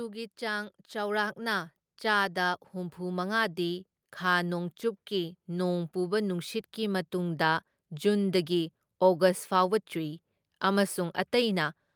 ꯆꯥꯡ ꯆꯥꯎꯔꯥꯛꯅ ꯆꯥꯗ ꯍꯨꯝꯐꯨ ꯃꯉꯥꯗꯤ ꯈꯥ ꯅꯣꯡꯆꯨꯞꯀꯤ ꯅꯣꯡ ꯄꯨꯕ ꯅꯨꯡꯁꯤꯠꯀꯤ ꯃꯇꯨꯡꯗ ꯖꯨꯟꯗꯒꯤ ꯑꯣꯒꯁ ꯐꯥꯎꯕ ꯆꯨꯏ, ꯑꯃꯁꯨꯡ ꯑꯇꯩꯅ